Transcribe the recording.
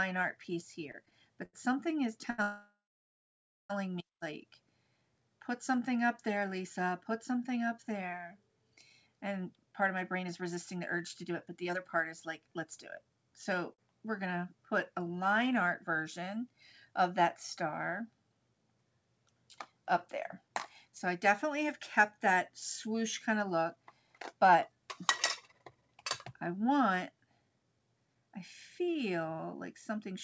line art piece here. But something is telling me like, put something up there, Lisa, put something up there. And part of my brain is resisting the urge to do it, but the other part is like, let's do it. So we're going to put a line art version of that star up there. So I definitely have kept that swoosh kind of look, but I want, I feel like something